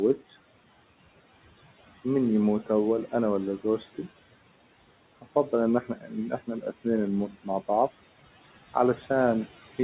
مين يموت أول أنا ولا زوجتي؟ أفظل إن إحنا الاثنين نموت مع بعظ، علشان